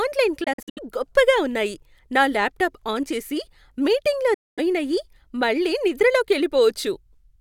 Online క్లాసులు గొప్పగా ఉన్నాయి. నా ల్యాప్టాప్ ఆన్ చేసి, మీటింగ్లో జాయిన్ అయ్యి, మళ్ళీ నిద్రలోకెళ్ళిపోవచ్చు.